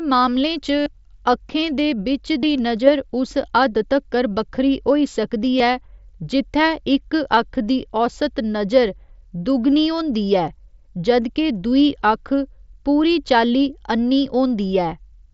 मामलें च, अक्खें दे बिच्च दी नजर उस हद्द तक्कर बक्खरी होई सकदी ऐ जित्थै इक अक्ख दी औस्त नजर दुगनी होंदी ऐ जद् के दुई अक्ख पूरी चाल्ली अन्नी होंदी ऐ।